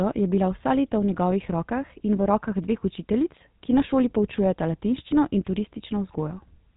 je bila vsa leta v njegovih rokah in v rokah dveh učiteljic, ki na šoli poučujeta latinščino in turistično vzgojo.